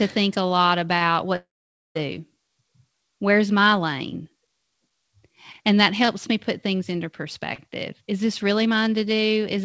to think a lot about what's do. Where's my lane? And that helps me put things into perspective. Is this really mine to do? Is